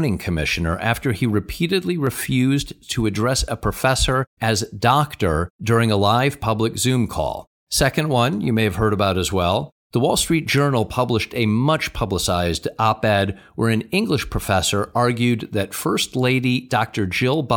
commissioner after he repeatedly refused to address a professor as doctor during a live public Zoom call. Second one, you may have heard about as well. The Wall Street Journal published a much publicized op ed where an English professor argued that First Lady Dr. Jill